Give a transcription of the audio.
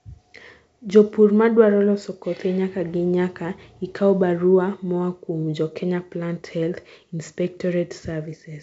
jopur madwaro loso kothe nyaka gii nyaka ikaw barua moa kuom jo Kenya Plant Health Inspectorate Services